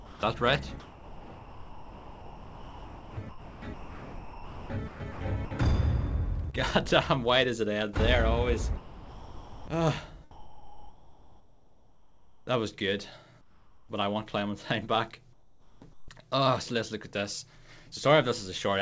that right? God damn, why does it end there always? Uh, that was good. But I want Clementine back. Oh, so let's look at this. So sorry if this is a short